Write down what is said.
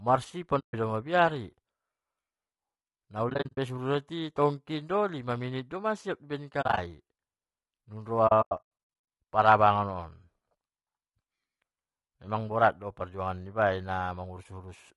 marzipan sude mabiar i. naulehen do urat i tongkin do baen halai lima menit do, anggo parabangan on, emang borat do perjuangan niba i namangurus-urus